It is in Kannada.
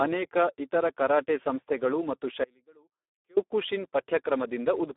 ಅನೇಕ ಇತರ ಕರಾಟೆ ಸಂಸ್ಥೆಗಳು ಮತ್ತು ಕ್ಯೋಕುಶಿನ್ ಪಠ್ಯಕ್ರಮದಿಂದ